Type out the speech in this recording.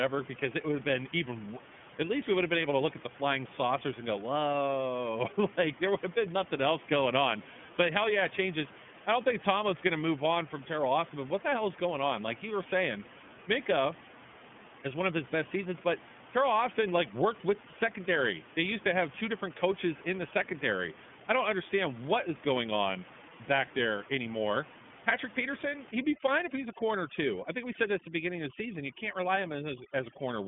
whatever, because it would have been even. At least we would have been able to look at the flying saucers and go, "Whoa!" like there would have been nothing else going on. But hell yeah, it changes. I don't think Tomlin's going to move on from Teryl Austin, but what the hell's going on? Like you were saying, Minkah as one of his best seasons. But Teryl Austin like worked with the secondary. They used to have two different coaches in the secondary. I don't understand what is going on back there anymore. Patrick Peterson, he'd be fine if he's a corner two. I think we said this at the beginning of the season. You can't rely on him as, as a corner